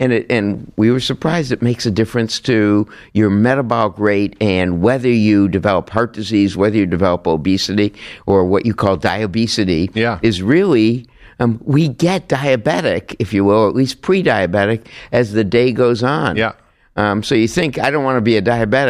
And it, and we were surprised it makes a difference to your metabolic rate and whether you develop heart disease, whether you develop obesity or what you call diabesity yeah. is really um, we get diabetic, if you will, at least pre-diabetic, as the day goes on. Yeah. Um, so you think I don't want to be a diabetic?